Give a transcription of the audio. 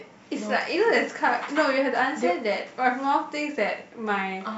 it's like you know that's no you have to answer that we have more thinks that my